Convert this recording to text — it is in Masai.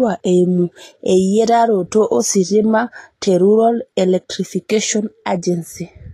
eimu eyiataroto ositima te Rural electrification agency